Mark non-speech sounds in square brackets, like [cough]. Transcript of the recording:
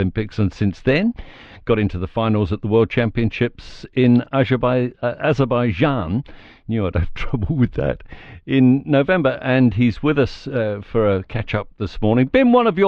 Olympics and since then got into the finals at the World Championships in Azerbaijan. Uh, Knew I'd have [laughs] trouble with that in November. And he's with us uh, for a catch up this morning. Been one of your